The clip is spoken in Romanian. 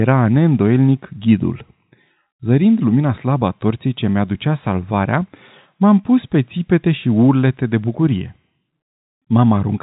era neîndoielnic ghidul. Zărind lumina slabă a torții ce mi-aducea salvarea, m-am pus pe țipete și urlete de bucurie. M-am aruncat